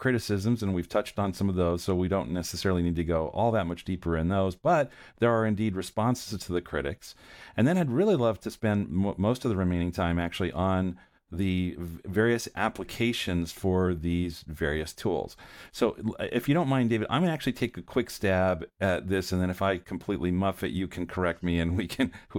criticisms, and we've touched on some of those, so we don't necessarily need to go all that much deeper in those. But there are indeed responses to the critics, and then I'd really love to spend m- most of the remaining time actually on the various applications for these various tools. So, if you don't mind, David, I'm gonna actually take a quick stab at this, and then if I completely muff it, you can correct me, and we can